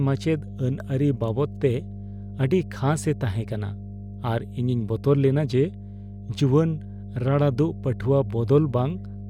ᱨᱢᱟᱪᱮᱫ ᱟᱹᱱᱟᱹᱨᱤ ᱵᱟᱵᱚᱫᱛᱮ ᱟᱹᱰᱤ ᱠᱷᱟᱥᱼᱮ ᱛᱟᱦᱮᱸ ᱠᱟᱱᱟ, ᱟᱨ ᱤᱧᱤᱧ ᱵᱚᱛᱚᱨ ᱞᱮᱱᱟ ᱡᱮ ᱡᱩᱣᱟᱹᱱ ᱨᱟᱲᱟᱫᱩᱜ ᱯᱟᱹᱴᱷᱩᱣᱟᱹ ᱵᱚᱫᱚᱞ ᱵᱟᱝ